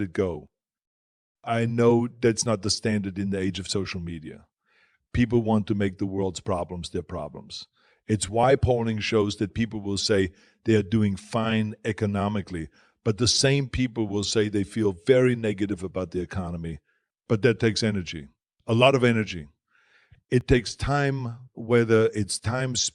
it go. I know that's not the standard in the age of social media people want to make the world's problems their problems. It's why polling shows that people will say they are doing fine economically, but the same people will say they feel very negative about the economy. But that takes energy, a lot of energy. It takes time, whether it's time